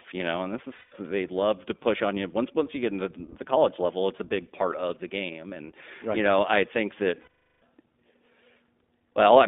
you know and this is that they love to push on you once once you get into the college level it's a big part of the game and right. you know i think that well, I